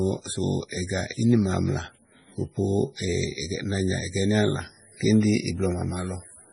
so ègà inìmàamlà fò ko èè̀egànanìàègà ínìàlã, kíni ɖí iblɔ màa à ma lɔ.